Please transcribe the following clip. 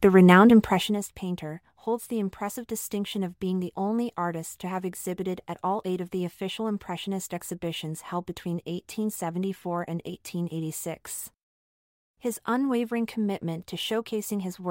the renowned Impressionist painter, holds the impressive distinction of being the only artist to have exhibited at all eight of the official Impressionist exhibitions held between 1874 and 1886. His unwavering commitment to showcasing his